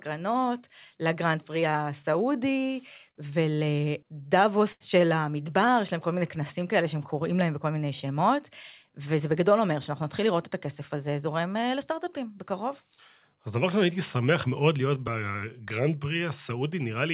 בקרנות לגרנד פרי הסעודי ולדבוס של המדבר, יש להם כל מיני כנסים כאלה שהם קוראים להם בכל מיני שמות, וזה בגדול אומר שאנחנו נתחיל לראות את הכסף הזה זורם אה, לסטארט-אפים בקרוב. אז דבר ראשון, הייתי שמח מאוד להיות בגרנד פרי הסעודי, נראה לי